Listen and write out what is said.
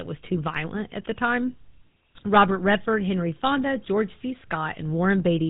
it was too violent at the time. Robert Redford, Henry Fonda, George C. Scott, and Warren Beatty